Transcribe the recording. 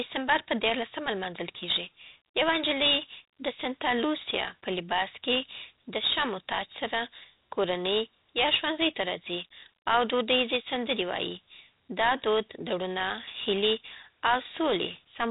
ډېسمبر په ديارلسمه لمانځل کېږي. یوه نجلۍ د سنتا لوسیا په لباس کې، د شمعو تاج سره، کورنۍ یا ښوونځي ته راځي او دودیزې سندرې وايي. دا دود د رڼا، هیلې او سولې